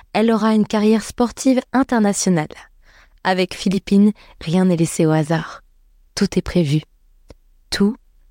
Elle aura une carrière sportive internationale. Avec Philippine, rien n'est laissé au hasard. Tout est prévu. Tout,